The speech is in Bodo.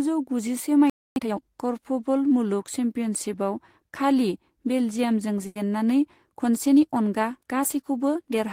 गुजिसे मायथाइयाव क'र्फबल मुलुग चेम्पियनशिपआव खालि बेलजियामजों जेननानै खनसेनि अनगा गासैखौबो